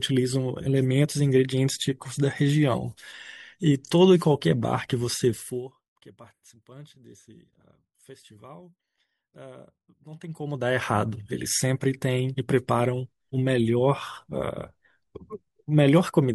utilizam elementos e ingredientes típicos da região. E todo e qualquer bar que você for, que é participante desse ah, festival, ah, não tem como dar errado. Eles sempre têm e preparam o melhor, ah, melhor comida